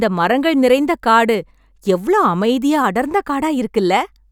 மரங்கள் நிறைந்த காடு, எவ்ளோ அமைதியா, அடர்ந்த காடா இருக்குல்ல...